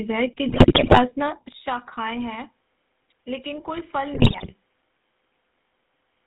है कि जिसके पास ना शाखाएं हैं लेकिन कोई फल नहीं है